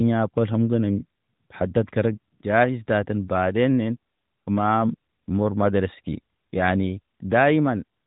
ya̰ po ləl gə nen hadad karag jahis taten baden nen mam mor madraski yani daiman